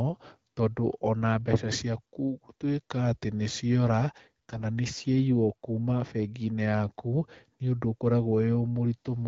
tondũ ona mbeca ciaku gũtuĩka atĩ nĩciora, kana nĩciaiywo kuma benginĩ yaku, nĩũndũ ũkoragwo wĩ mũritũ